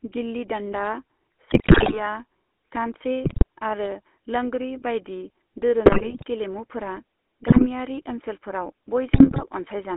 गिल्ली डाण्डा, सित'लिया, कांचे आरो लंगड़ी बायदि दोरोङारि गेलेमुफोरा गामियारि ओनसोलफोराव बयजोंबो अनसायजानाय।